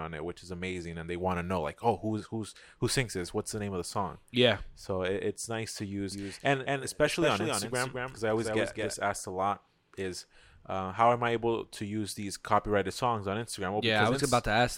on it, which is amazing, and they want to know like, oh, who's who's who sings this? What's the name of the song? Yeah. So it, it's nice to use, and especially on Instagram, because I always get this asked a lot: is uh, how am I able to use these copyrighted songs on Instagram? Well, yeah, I was about to ask